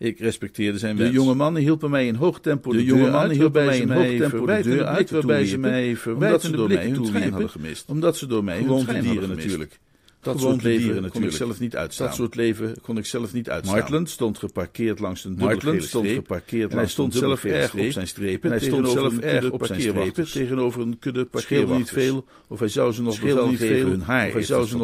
Ik respecteerde zijn wens. De jonge mannen hielpen mij in hoog tempo de deur uit, waarbij ze mij verwijtende blikken toewierpen, omdat ze door mij hun trein hadden gemist. Gewoonte dieren natuurlijk. Dat soort leven kon ik zelf niet uitstaan. Martland stond geparkeerd langs een dubbele gele streep en hij stond zelf erg op zijn strepen tegenover een kudde parkeerwachters. Het scheelde niet veel of hij zou ze nog